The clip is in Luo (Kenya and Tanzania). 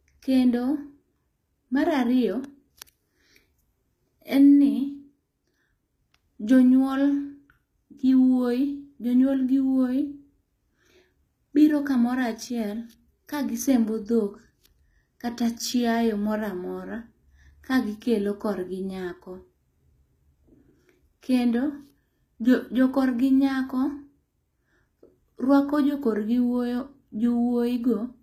Kendo mar ariyo, en ni, jonyuol gi wuoyi, jonyuol gi wuoyi, biro kamoro achiel, ka gisembo dhok kata chiayo moramora, ka gikelo korgi nyako. Kendo jo jokorgi nyako, rwako jokorgi wuoygo